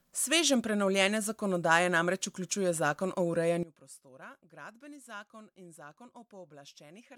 Sveženj prenovljene zakonodaje namreč vključuje zakon o urejanju prostora, gradbeni zakon in zakon o pooblaščenih